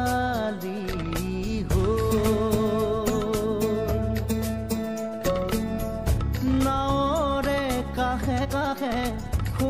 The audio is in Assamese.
একাশে